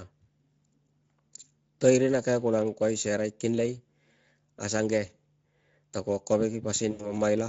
To i rina ke kula angkuai si arai kinlei asuangke ta ko kovek i pasin mamaila,